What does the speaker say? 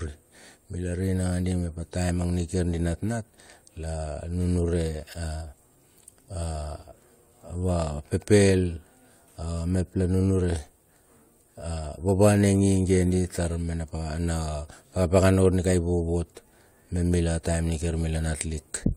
Mila rei nagandi mep a taem nikiar di natnat la nunure a a va pepel a mep la nunure a vavane gigie di tar mena pakapakana kondi ka i vovot me mila a taem nikiar mila nat lik.